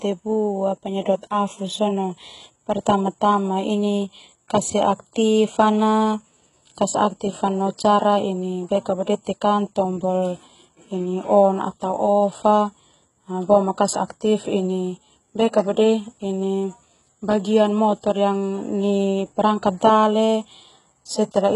debu penyedot afu sona pertama-pertama kasih aktif tekan tombol on kasih aktif, bagian motor nai perangkat dale